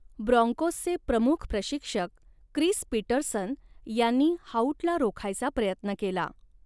ब्राँकोसचे प्रमुख प्रशिक्षक Chris Petersen यांनी हाऊटला रोखायचा प्रयत्न केला.